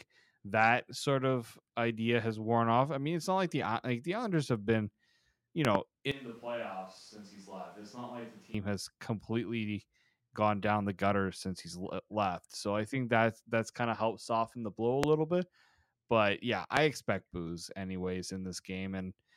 that sort of idea has worn off. I mean, it's not like the like the Islanders have been, you know, in the playoffs since he's left. It's not like the team has completely gone down the gutter since he's left. So I think that that's kind of helped soften the blow a little bit. But yeah, I expect booze anyways in this game, and